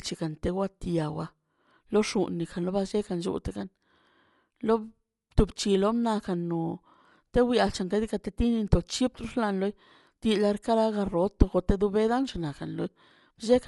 tewa tiawan lo xuni jan loba lle kan llute gan lo tub c̱hi lo naꞌ jano tewya chta diikaꞌ ti to chup xḻan ḻe tiler kara garroto gotə do bela xnaꞌ kan lellekan